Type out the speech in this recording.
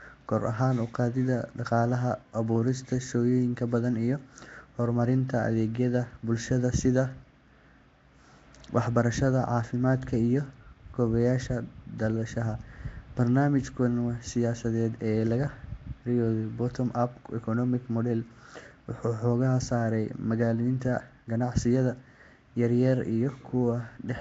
kor u qaadida dhaqaalaha, abuurista shaqooyin badan iyo horumarinta adeegyada bulshada sida waxbarashada, caafimaadka iyo kaabayaasha dhaqaalaha. Barnaamijkooda siyaasadeed ee la yiraahdo Bottom-Up Economic Model wuxuu xooga saarayaa maalgelinta ganacsiyada yaryar iyo kuwa